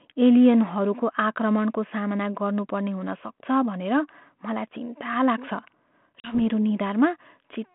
एलियनहरूको आक्रमणको सामना गर्नुपर्ने हुन सक्छ भनेर मलाई चिन्ता लाग्छ मेरो निधारमा